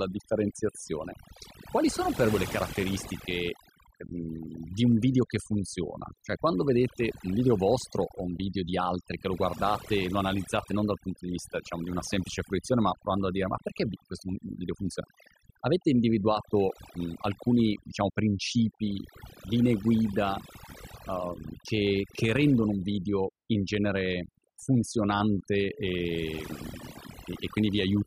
differenziazione. Quali sono per voi le caratteristiche Ehm, di un video che funziona. Cioè, quando vedete un video vostro o un video di altri che lo guardate e lo analizzate non dal punto di vista, diciamo, di una semplice fruizione, ma provando a dire ma perché vi- questo video funziona? Avete individuato mh, alcuni, diciamo, principi, linee guida um, che, che rendono un video in genere funzionante e, e, e, quindi vi aiuta